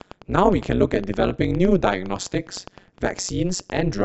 now we can look at developing new diagnostics vaccines and